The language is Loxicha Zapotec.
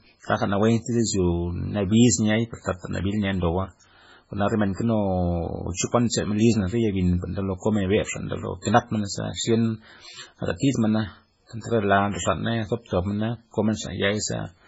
taja nawue niay iz izyo nabis niay taja nabil niay ndoba, jwa'na re men nkenu chokuan nxenmen lismen re yabin komen beb xaney o kenap menaza ze xiena na tatid mena entre la nzo xaney tob tobmena kon xan yaiza